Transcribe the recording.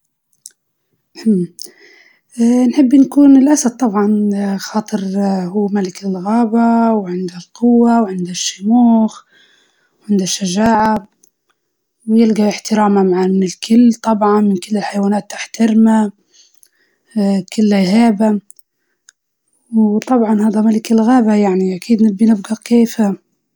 بنكون أسد، علشان هو ملك الغابة، وعنده جوة وشموخ، وكل الحوايات اللي في الغابة تحترمه، و ومرغوب من ناس وعنده قبول، مشهور.